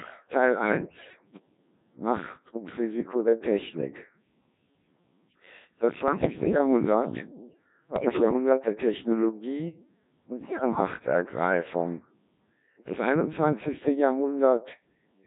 Teil 1 Macht und Risiko der Technik Das 20. Jahrhundert war das Jahrhundert der Technologie und ihrer Machtergreifung. Das 21. Jahrhundert